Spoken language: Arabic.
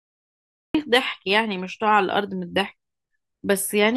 صريخ ضحك يعني مش طالع على الارض من الضحك بس يعني